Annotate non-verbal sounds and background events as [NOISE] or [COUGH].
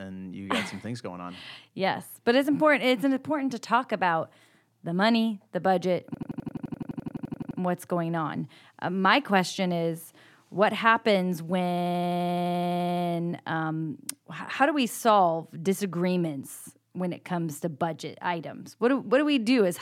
and you got some things going on [LAUGHS] yes but it's important it's important to talk about the money the budget and what's going on uh, my question is what happens when um, how do we solve disagreements when it comes to budget items what do, what do we do as